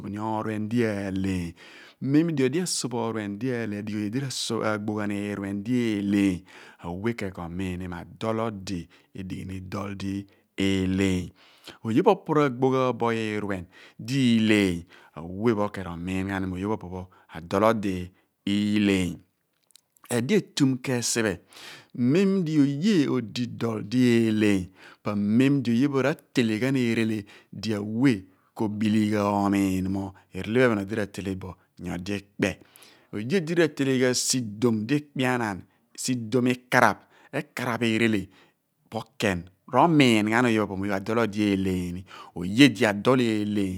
ni ooruen di aaleeny, mem odi asiph ooruen di aaleeny mughumo r' aagbo ghan iirue di eeleany awe ken ko min ni mo adol odi edighi dol di elleeny oye pho opo r'aagbo ghan iiruen di i/leeny awe r' omiin ghan ken mo oye pho po pho adol odi i/leeny edi etum ken siphe mem di oye odi dol di eeleeny po amem di oye pho r/atele ghan erele di awe ko obiligha omiin mo erele pho ephen nyodi r'atele bo ikpe oye di r'atelle ghan sidom di ikpe anaan r'ekaraph erele, ro/miin ghan oye pho po pho mo adol odi eeleeny ni, loor esi di oye di adol eeleeny